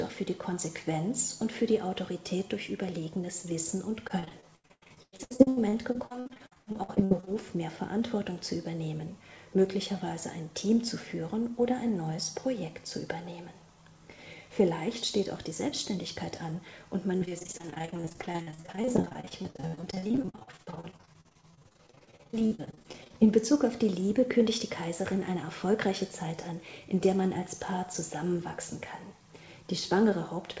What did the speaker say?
auch für die Konsequenz und für die Autorität durch überlegenes Wissen und Können. Jetzt ist der Moment gekommen, um auch im Beruf mehr Verantwortung zu übernehmen, möglicherweise ein Team zu führen oder ein neues Projekt zu übernehmen. Vielleicht steht auch die Selbstständigkeit an und man will sich sein eigenes kleines Kaiserreich mit einem Unternehmen aufbauen. Liebe. In Bezug auf die Liebe kündigt die Kaiserin eine erfolgreiche Zeit an, in der man als Paar zusammenwachsen kann. Die schwangere Hauptperson